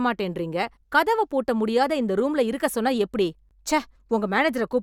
மாட்டேன்டுறீங்க... கதவப் பூட்ட முடியாத இந்த ரூம்ல இருக்க சொன்னா எப்படி? ச்ச... ஒங்க மேனேஜர